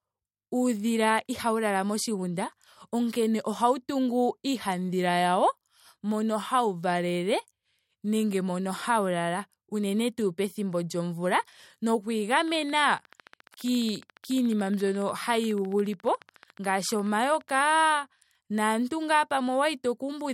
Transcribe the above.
uudhila ihawu lala moshigunda onkene ohwu tungu iidhadhila yawo moka hau valele nenge moka hawu lala. unene tuu pethimbo lyomvula noku igamena ki- kiinima mbono hayi wu lipo ngaashi omayona naantu ngaa pamwe okwali toka umba